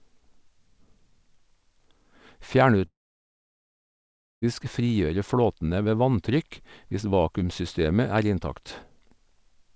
Fjernutløseren automatisk frigjøre flåtene ved vanntrykk hvis vakuum-systemet er intakt.